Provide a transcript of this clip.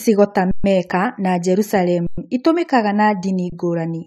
icigo ta Mecca na Jerusalemu itũmĩkaga na ndini ngũrani.